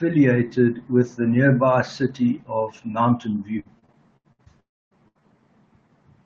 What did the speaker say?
affiliated with the nearby city of Mountain View.